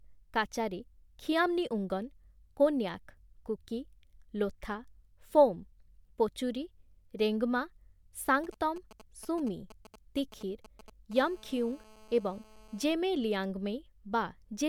କାଚାରୀ, ଖିୟାମ୍ନିଉଙ୍ଗନ, କୋନ୍ୟାକ, କୁକି, ଲୋଥା, ଫୋମ, ପୋଚୁରୀ, ରେଙ୍ଗମା, ସାଙ୍ଗତମ, ସୁମି, ତିଖିର, ୟମ୍‌ଖିଉଙ୍ଗ ଏବଂ ଜେମେ-ଲିଆଙ୍ଗମୈ